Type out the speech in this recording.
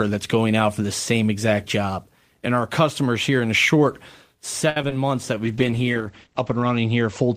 that's going out for the same exact job. And our customers here in the short seven months that we've been here, up and running here full